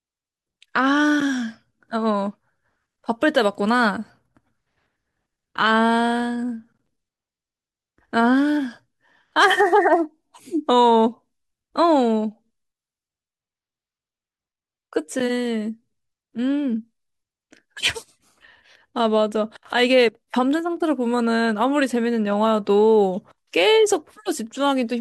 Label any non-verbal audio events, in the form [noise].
아, 어, 바쁠 때 봤구나. 아, 아, [laughs] 어, 어, 그치. 음, 아, 맞아. 아, 이게 밤된 상태로 보면은 아무리 재밌는 영화여도 계속 풀로 집중하기도